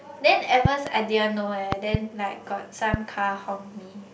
then at first I didn't know eh then like got some car honk me